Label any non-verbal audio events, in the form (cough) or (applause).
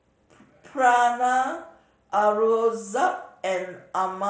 (unintelligible) Pranav Aurangzeb and